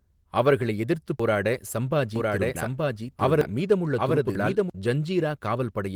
அவர்களை எதிர்த்துப் போராட சம்பாஜி திரும்பினார், அவரது மீதமுள்ள துருப்புக்களால் ஜஞ்சிரா காவல்